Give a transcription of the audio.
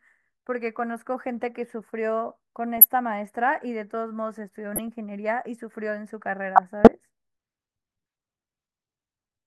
porque conozco gente que sufrió con esta maestra y de todos modos estudió una ingeniería y sufrió en su carrera, ¿sabes?